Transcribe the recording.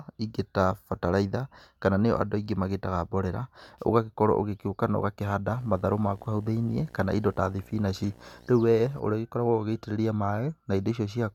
ingĩ ta bataraitha, kana nĩyo andũ aingĩ magíĩtaga mborera, ũgagĩkorwo ũgigĩũka na ũgakĩhanda matharũ maaku hau thĩiniĩ kana indo ta thibinaci, rĩu we ũrĩgĩkoragwo ũgĩitĩrĩria maaĩ na indo icio ciaku